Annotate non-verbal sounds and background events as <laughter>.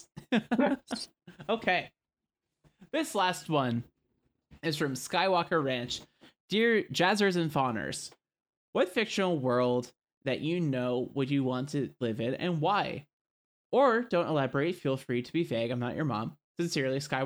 <laughs> okay. This last one is from Skywalker Ranch. Dear Jazzers and Fawners, what fictional world that you know would you want to live in and why? Or don't elaborate, feel free to be vague. I'm not your mom. Sincerely, Skywalker